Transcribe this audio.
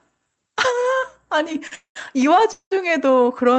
아니, 이 와중에도 그런